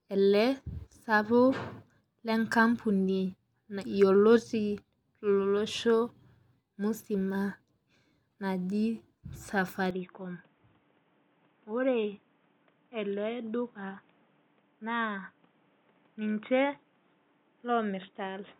ele sapuk lenkampuni yioloti tolosho musima loji safaricom, yiolo ele duka ninche omirita